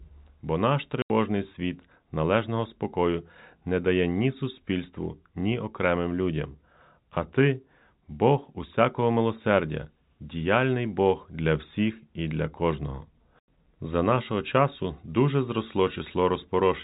бо наш тривожний світ належного спокою не дає ні суспільству, ні окремим людям. А ти, Бог усякого милосердя, діяльний Бог для всіх і для кожного. За нашого часу дуже зросло число розпорошенців.